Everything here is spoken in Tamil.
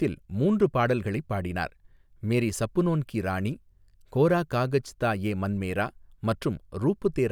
மூன்று பாடல்களைப் பாடினார், 'மேரே சப்னோன் கி ராணி', 'கோரா காகஜ் தா ஏ மன் மேரா' மற்றும் 'ரூப் தேரா